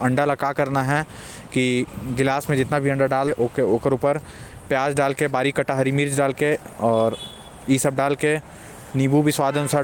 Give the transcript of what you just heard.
तेल ल गरम ओकर बाद अंडा ल डाल तावा के ऊपर अंडा ल फोड़ के आऊ फिर उमा नमक मिर्ची स्वादअनुसार